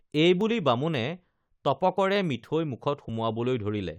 এইবুলি বামুণে টপকৰে মিঠৈ মুখত সুমুৱাবলৈ ধৰিলে